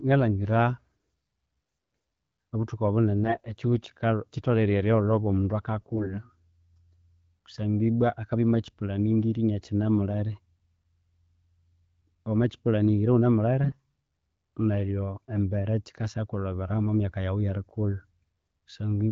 Ngalhangira obuthuku bunene ekihugho kitho kitholhere eryolhoba omundu akakulha kusangwa ibwa akabya mwa kiplaningira enakinemulhere, wama kiplaningira eghukinemulhere neryo ambere kikasakolhobera omwa myaka yaghu eyirikulha kusangwa